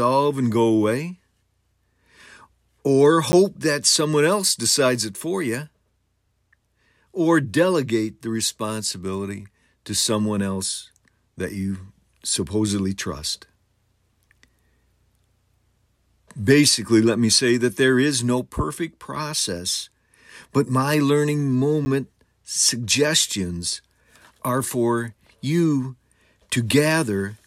dissolve and go away? Or hope that someone else decides it for you? Or delegate the responsibility to someone else that you supposedly trust? Basically, let me say that there is no perfect process but my learning moment suggestions are for you to gather